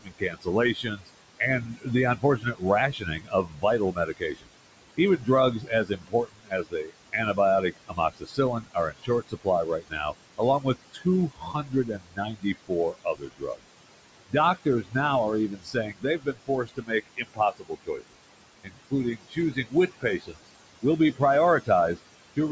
cancellations, and the unfortunate rationing of vital medications. Even drugs as important as the antibiotic amoxicillin are in short supply right now, along with 294 other drugs. Doctors now are even saying they've been forced to make impossible choices, including choosing which patients will be prioritized to